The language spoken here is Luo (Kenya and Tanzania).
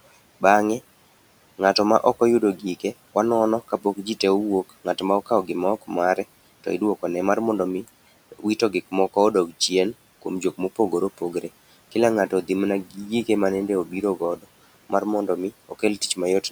Bang'e ng'ato ma ok oyudo gike onono kapok ji tee owuok ng'ato ma okawo gik maok mare to iduokone mar mondo mi wito gik moko odog chien kuom jok ma opogore opogore. Kila ng'atoodhi mana gi gik mane obiro godo mar mondo mi okel tich mayot